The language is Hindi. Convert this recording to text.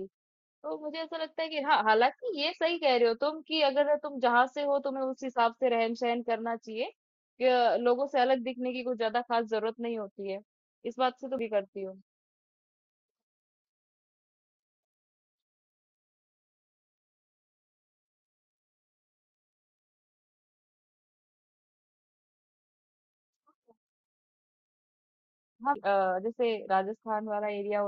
तो मुझे ऐसा लगता है कि हाँ हालांकि ये सही कह रहे हो तुम कि अगर तुम जहां से हो तुम्हें उस हिसाब से रहन सहन करना चाहिए कि अ, लोगों से अलग दिखने की कुछ ज्यादा खास जरूरत नहीं होती है इस बात से तो एग्री करती हूँ हाँ अ, जैसे राजस्थान वाला एरिया